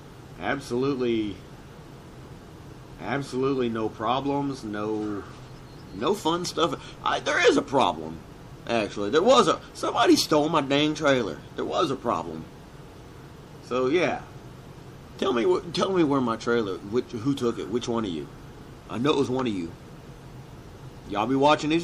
absolutely, absolutely no problems, no, no fun stuff. I, there is a problem, actually. There was a somebody stole my dang trailer. There was a problem. So yeah. Tell me Tell me where my trailer. Which who took it? Which one of you? I know it was one of you. Y'all be watching these